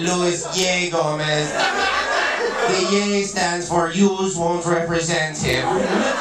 Luis J. Gomez. The yay stands for use. won't represent him.